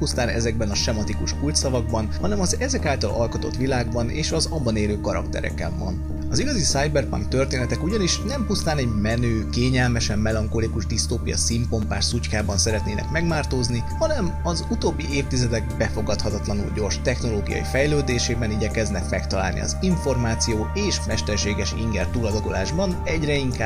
pusztán ezekben a sematikus kulcsszavakban, hanem az ezek által alkotott világban és az abban élő karaktereken van. Az igazi cyberpunk történetek ugyanis nem pusztán egy menő, kényelmesen melankolikus disztópia színpompás szutykában szeretnének megmártózni, hanem az utóbbi évtizedek befogadhatatlanul gyors technológiai technológiai fejlődésében igyekeznek megtalálni az információ és mesterséges inger túladagolásban egyre inkább